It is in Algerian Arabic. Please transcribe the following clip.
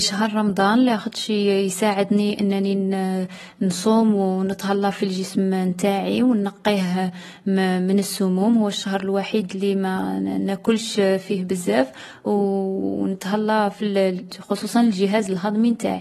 شهر رمضان لاخاطش يـ يساعدني أنني نـ نصوم و نتهلى في الجسم نتاعي و نقّيه مـ من السموم. هو الشهر الوحيد لي ما نـ ناكلش فيه بزاف، و نتهلى في الـ خصوصا الجهاز الهضمي نتاعي.